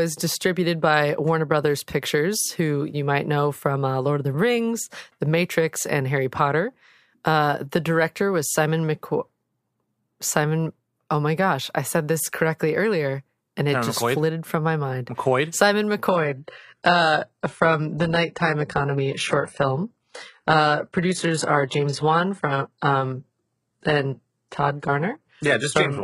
was distributed by Warner Brothers Pictures, who you might know from uh, Lord of the Rings, The Matrix, and Harry Potter. Uh, the director was Simon McQuoid. Simon, oh my gosh, I said this correctly earlier, and it Simon just McQuoid? flitted from my mind. McQuoid? Simon McQuoid uh, from the Nighttime Economy short film. Uh, producers are James Wan from um, and Todd Garner. Yeah, just James